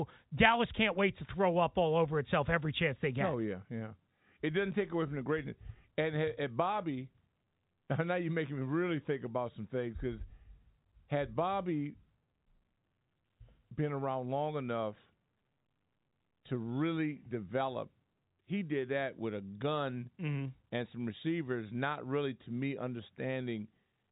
Dallas can't wait to throw up all over itself every chance they get. Oh, yeah, yeah. It doesn't take away from the greatness. And at Bobby, now you're making me really think about some things because – had Bobby been around long enough to really develop, he did that with a gun mm-hmm. and some receivers, not really to me understanding